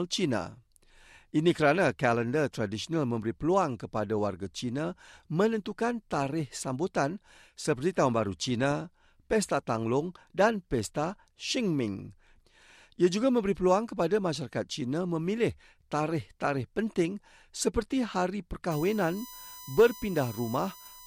China. Ini kerana kalender tradisional memberi peluang kepada warga China menentukan tarikh sambutan seperti Tahun Baru China, Pesta Tanglong dan Pesta Xingming. Ia juga memberi peluang kepada masyarakat China memilih tarikh-tarikh penting seperti hari perkahwinan, berpindah rumah